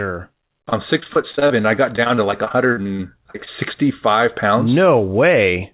Sure. I'm six foot seven. I got down to like 100 and like 65 pounds. No way.